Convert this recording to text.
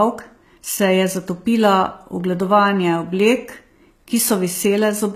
se je zatopila v ogledovanje oblek, ki so visele z